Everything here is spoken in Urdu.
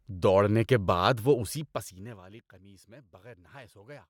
دوڑنے کے بعد وہ اسی پسینے والی قمیص میں بغیر نہائے سو گیا۔